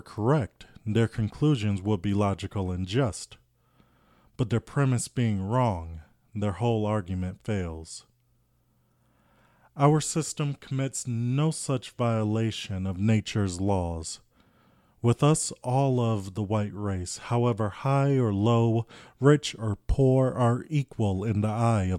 correct, their conclusions would be logical and just. But their premise being wrong, their whole argument fails. Our system commits no such violation of nature's laws with us, all of the white race, however high or low, rich or poor, are equal in the eye of